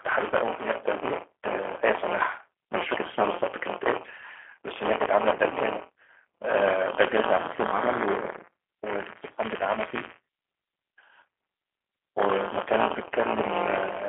كنت حاببها أوي في اللي هي بتعمله آه، آية سماحة أنا مش فاكر اسمها بالظبط كانت إيه بس اللي هي كانت عاملة الدجالة آه، الدجالة اللي عملت لهم عمل و... ودكتور حمدي اتعمى فيه وما كانت بتكلم